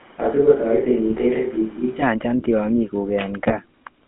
asikotoretin iter rabies ichanchan tiongikuk en kaa